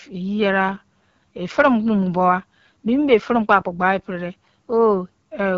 Yeyeriya efirimu ekpo mu dou wa ebemikiema furumu ekpo muwi ya.